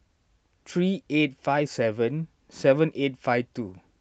three eight five seven seven eight five two